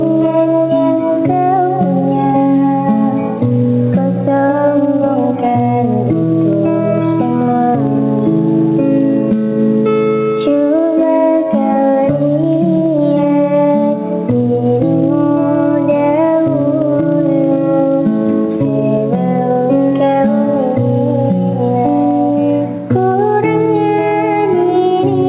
dengan yang kau punya Kau sombongkan itu semua Cuma